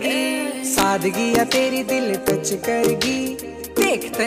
वर्गी सादगी या तेरी दिल टच करगी देख